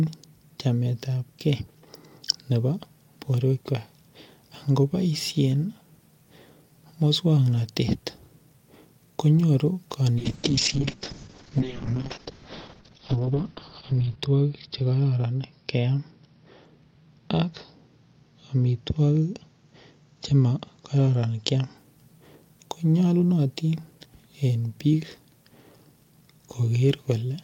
chametab kee nebo boruekwak anan koboishen muswoknotet konyoru konetishet neamat akobo omitwogik chekororon ok omitwogik chemokororon kiam konyolunotin en bik koker kole